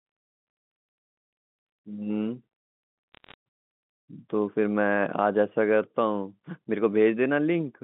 हम्म तो फिर मैं आज ऐसा करता हूँ मेरे को भेज देना लिंक